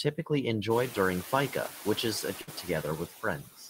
typically enjoyed during Fika which is a get together with friends.